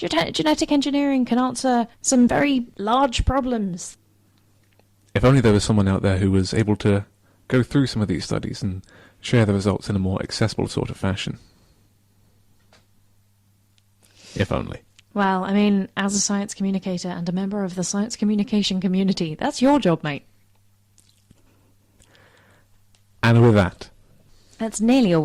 Gen- genetic engineering can answer some very large problems. If only there was someone out there who was able to go through some of these studies and share the results in a more accessible sort of fashion. If only. Well, I mean, as a science communicator and a member of the science communication community, that's your job, mate. And with that, that's nearly all